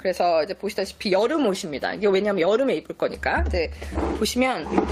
그래서 이제 보시다시피 여름 옷입니다. 이게 왜냐면 여름에 입을 거니까. 이제 보시면